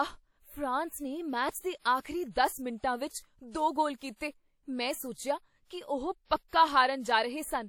France ਨੇ match ਦੇ ਆਖਰੀ ਦਸ ਮਿੰਟਾਂ ਵਿੱਚ ਦੋ ਗੋਲ ਕੀਤੇ! ਮੈਂ ਸੋਚਿਆ ਕੀ ਉਹ ਪੱਕਾ ਹਾਰਨ ਜਾ ਰਹੇ ਸਨ।